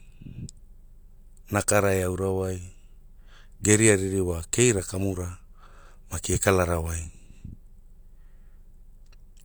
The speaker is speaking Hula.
nakara e aora wai, geria ririwa keira kamura, meki e kalara wai,